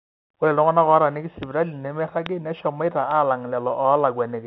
ore iltung'anak ootaaniki sipitali nemeiragi neshomoita alang lelo oolakuaniki